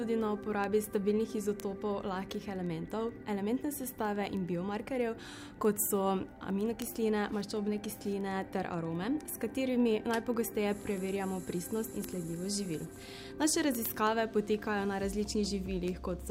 tudi na uporabi stabilnih izotopov lahkih elementov, elementne sestave in biomarkerjev, kot so aminokisline, maščobne kisline ter arome, s katerimi najpogosteje preverjamo pristnost in sledljivost živil. Naše raziskave potekajo na različnih živilih, kot